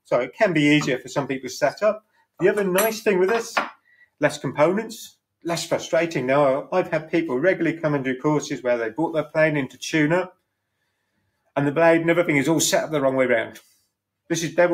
So it can be easier for some people's setup. The other nice thing with this, less components, less frustrating. Now I've had people regularly come and do courses where they bought their plane into tune up and the blade and everything is all set up the wrong way round. This is bevel